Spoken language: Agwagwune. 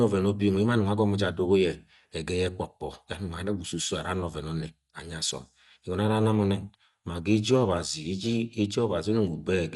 ọven ubi nwe emo anug agọmọ jẹ adogo ye ege ye ẹk pokpo ye amumg ama ususo ara ana oven onne enyi abọm egono ara ana mo nang, ma ga eje obazi, eji-eje obazi unung ube ga